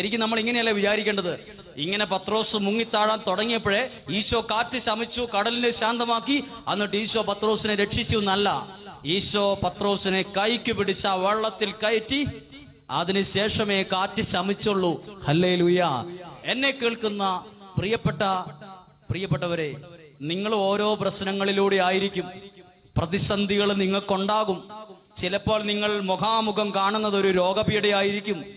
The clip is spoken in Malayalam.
ശരിക്കും നമ്മൾ ഇങ്ങനെയല്ലേ വിചാരിക്കേണ്ടത് ഇങ്ങനെ പത്രോസ് മുങ്ങിത്താഴാൻ തുടങ്ങിയപ്പോഴേ ഈശോ കാറ്റ് ശമിച്ചു കടലിനെ ശാന്തമാക്കി എന്നിട്ട് ഈശോ പത്രോസിനെ രക്ഷിച്ചു എന്നല്ല ഈശോ പത്രോസിനെ കൈക്ക് പിടിച്ച വള്ളത്തിൽ കയറ്റി അതിനുശേഷമേ കാറ്റ് ശമിച്ചുള്ളൂ ഹല്ലേ ലുയ എന്നെ കേൾക്കുന്ന പ്രിയപ്പെട്ട പ്രിയപ്പെട്ടവരെ നിങ്ങൾ ഓരോ പ്രശ്നങ്ങളിലൂടെ ആയിരിക്കും പ്രതിസന്ധികൾ നിങ്ങൾക്കുണ്ടാകും ചിലപ്പോൾ നിങ്ങൾ മുഖാമുഖം കാണുന്നത് ഒരു രോഗപീഠയായിരിക്കും